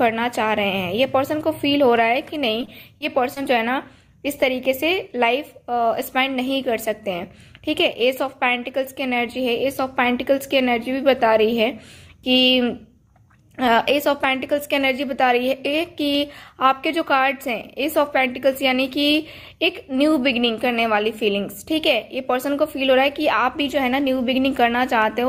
करना चाह रहे हैं ये पर्सन को फील हो रहा है कि नहीं ये पर्सन जो है ना इस तरीके से लाइफ स्पेंड नहीं कर सकते हैं ठीक है एस ऑफ पैंटिकल्स की एनर्जी है एस ऑफ पैंटिकल्स की एनर्जी भी बता रही है कि एस ऑफ पेंटिकल्स की एनर्जी बता रही है कि आपके जो कार्ड्स हैं एस ऑफ पेंटिकल्स यानी कि एक न्यू बिगनिंग करने वाली फीलिंग्स ठीक है ये पर्सन को फील हो रहा है कि आप भी जो है ना न्यू बिगनिंग करना चाहते